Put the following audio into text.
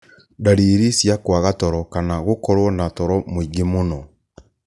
ndariri cia kwaga toro kana gũkorwo na toro mũingĩ mũno.